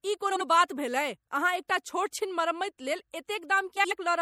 ई कोनो बात भेलै। अहाँ एकटा छोट छीन मरम्मति लेल एतेक दाम किएक लऽ